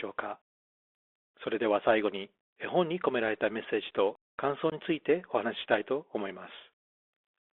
ょうか。それでは最後に、絵本に込められたメッセージと感想についてお話ししたいと思います。